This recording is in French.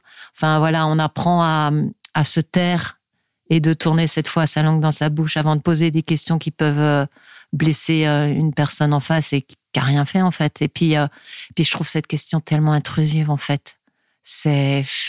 Enfin voilà, on apprend à, à se taire et de tourner cette fois sa langue dans sa bouche avant de poser des questions qui peuvent blesser une personne en face et qui qui rien fait en fait. Et puis, euh, puis je trouve cette question tellement intrusive en fait. C'est